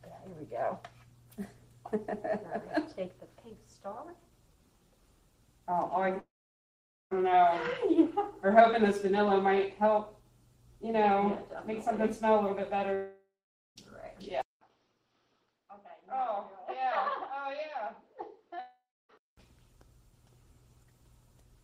a little bit. Here we go. take the pink star. Oh, all I can don't know. yeah. We're hoping this vanilla might help, you know, yeah, make something smell a little bit better, Right. Yeah. Okay. Oh, oh, yeah. oh, yeah.